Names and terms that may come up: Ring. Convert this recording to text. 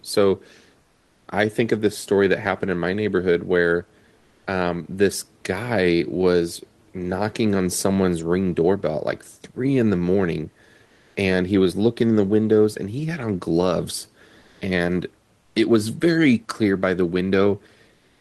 So, I think of this story that happened in my neighborhood where um, this guy was knocking on someone's ring doorbell at like three in the morning, and he was looking in the windows, and he had on gloves, and it was very clear by the window